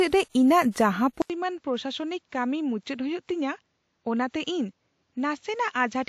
ᱨᱮ ᱤᱧᱟᱹᱜ ᱡᱟᱦᱟᱸ ᱯᱚᱨᱤᱢᱟᱱ ᱯᱨᱚᱥᱟᱥᱚᱱᱤᱠ ᱠᱟᱹᱢᱤ ᱢᱩᱪᱟᱹᱫ ᱦᱩᱭᱩᱜ ᱛᱤᱧᱟᱹ ᱚᱱᱟᱛᱮ ᱤᱧ ᱱᱟᱥᱮᱜᱟᱱ ᱟᱡᱷᱟᱴ